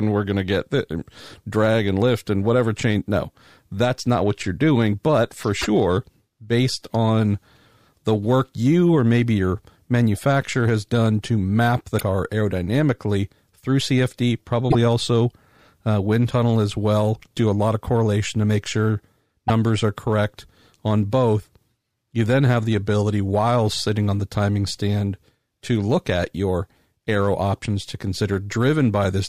we're going to get the drag and lift and whatever change. No, that's not what you're doing. But for sure, based on the work you or maybe your manufacturer has done to map the car aerodynamically through CFD, probably also – uh, wind tunnel as well. Do a lot of correlation to make sure numbers are correct on both. You then have the ability, while sitting on the timing stand, to look at your aero options to consider, driven by this